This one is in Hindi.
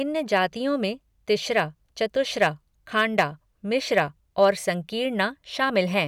विभिन्न जातियों में तिश्रा, चतुश्रा, खांडा, मिश्रा और संकीर्णा शामिल हैं।